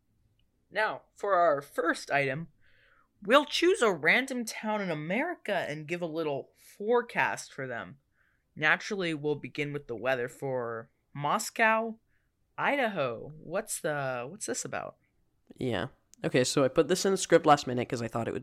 Now, for our first item, we'll choose a random town in America and give a little forecast for them. Naturally, we'll begin with the weather for Moscow, Idaho. What's the what's this about? Yeah. Okay, so I put this in the script last minute because I thought it would